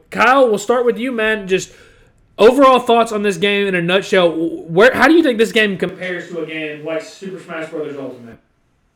Kyle, we'll start with you, man. Just overall thoughts on this game in a nutshell. Where, how do you think this game compares to a game like Super Smash Bros. Ultimate?